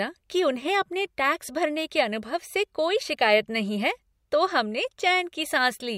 कि उन्हें अपने टैक्स भरने के अनुभव से कोई शिकायत नहीं है, तो हमने चैन की सांस ली।